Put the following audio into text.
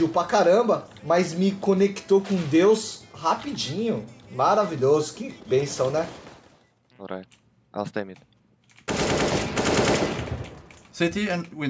pra caramba, mas me conectou com Deus rapidinho. Maravilhoso, que benção, né? Alright, I'll stay mid. City and